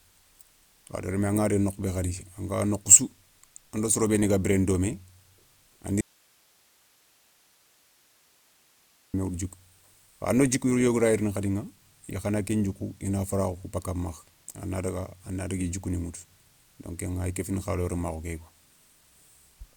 hadama remme angana daga nokhou bé khadi anga nokhou sou ando soro bénou ga biréné domé andi mé woutou djikou, kha ando djikou yogo ray riini khadiηa i khana ken djikou i na farakhou baka makha a na daga a na dagui djikou ni ηutu. Donc keηa ay kéfini hadama ramakhou kéya.